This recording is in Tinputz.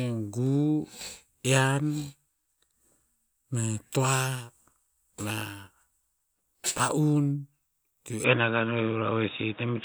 gu, ian, mea toa, mea pa'un. To iu en aka no ra'oer sih tem ito